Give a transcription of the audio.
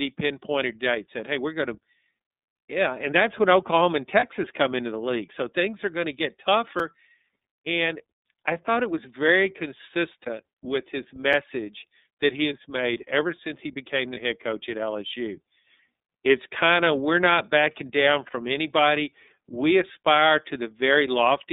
he pinpointed date, said, hey, we're gonna yeah, and that's when Oklahoma and Texas come into the league. So things are going to get tougher. And I thought it was very consistent with his message that he has made ever since he became the head coach at LSU. It's kind of we're not backing down from anybody. We aspire to the very loftiest